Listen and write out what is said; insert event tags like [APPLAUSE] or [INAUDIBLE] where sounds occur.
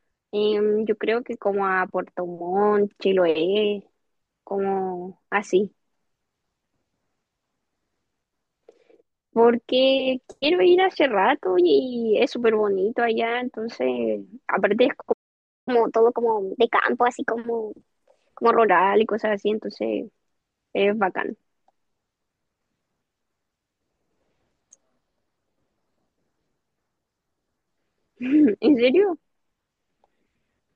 Em, yo creo que como a Puerto Montt, Chiloé, como así. Porque quiero ir hace rato y es súper bonito allá, entonces, aparte es como todo como de campo, así como, como rural y cosas así, entonces es bacán. [CLEARS THROAT] ¿En serio?